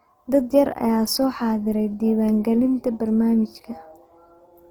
Dad yar ayaa soo xaadiray diiwaangelinta barnaamijka